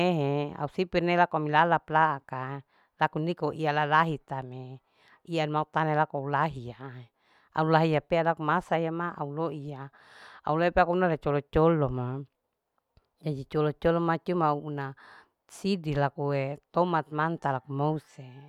nehe au sipi nehe laku ami lalap laaka laku niko ianu lalahita me ianu ma au tanaya laku au lahiya. au lahiya pea laku masaya ma au loiya. au loiya pea laku colo. colo majaji colo. colo ma cuma au una sidi lakue tomat manta laku mouse